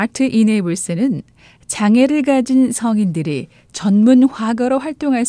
아트 이네이블스는 장애를 가진 성인들이 전문 화가로 활동할